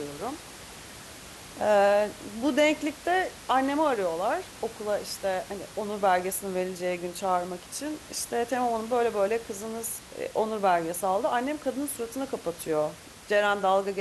alıyorum. Ee, bu denklikte annemi arıyorlar okula işte hani onur belgesinin verileceği gün çağırmak için. İşte Temel Hanım böyle böyle kızınız e, onur belgesi aldı. Annem kadının suratına kapatıyor. Ceren dalga